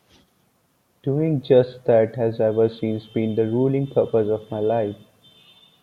Doing just that has ever since been the ruling purpose of my life.